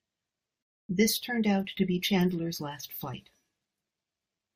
This turned out to be Chandler's last fight.